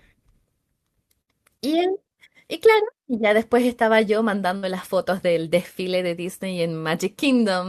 Y, él- y claro, y ya después estaba yo mandando las fotos del desfile de Disney en Magic Kingdom,